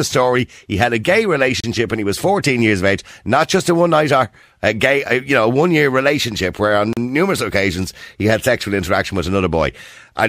story. He had a gay relationship when he was 14 years of age, not just a one-nighter, a gay, a, you know, one-year relationship where on numerous occasions he had sexual interaction with another boy. And